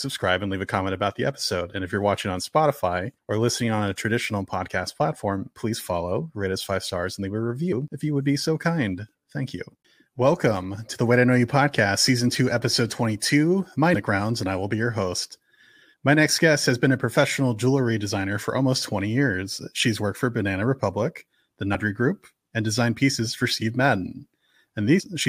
subscribe, and leave a comment about the episode. And if you're watching on Spotify or listening on a traditional podcast platform, please follow, rate us five stars, and leave a review if you would be so kind. Thank you. Welcome to the "Wait I Know You podcast, season two, episode 22. My Nick Rounds, and I will be your host. My next guest has been a professional jewelry designer for almost 20 years. She's worked for Banana Republic, the Nadri Group, and designed pieces for Steve Madden. And these she's